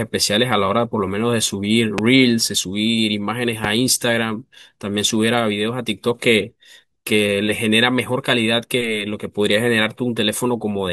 especiales a la hora, por lo menos, de subir Reels, de subir imágenes a Instagram, también subir a videos a TikTok que, que le genera mejor calidad que lo que podría generar tú un teléfono como